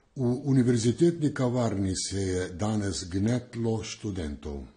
V univerzitetni kavarni se je danes gnetlo študentov.